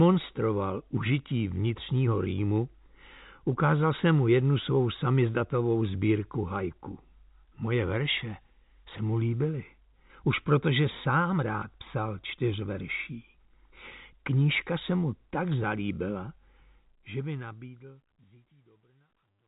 demonstroval užití vnitřního rýmu, ukázal jsem mu jednu svou samizdatovou sbírku hajku. Moje verše se mu líbily, už protože sám rád psal čtyř verší. Knížka se mu tak zalíbila, že mi nabídl vzít jí do Brna a